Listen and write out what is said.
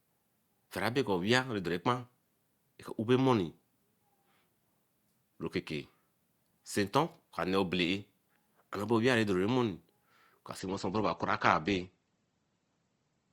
charabe ko aweeh rah dorin ekpan ube moni rekekai morn rah ka neer obekah, innoni bah aweeeh ray do so emoni oka see weso oku kraka abbey